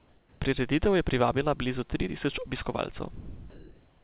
Prireditev je privabila blizu tri tisoč obiskovalcev.